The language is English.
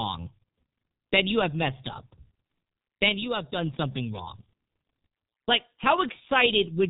song, then you have messed up. Then you have done something wrong. Like, how excited would